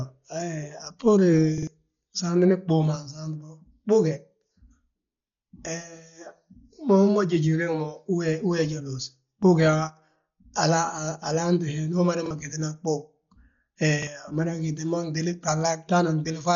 a bboorin saantini ɓuu ma ansaanti bo, ɓuu ge, he hú ma jéjin riŋi mo, he je luus, ɓuu ga alaanti he ndu umadama gitinaa ɓuu. He umada gitin mo gtili gtahla gta ana gtili